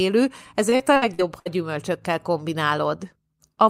élő, ezért a legjobb, ha gyümölcsökkel kombinálod.